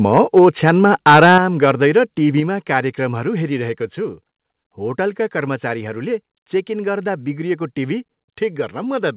म ओछ्यानमा आराम गर्दै र टिभीमा कार्यक्रमहरू हेरिरहेको छु। होटलका कर्मचारीहरूले चेक इन गर्दा बिग्रिएको टिभी ठिक गर्न मद्दत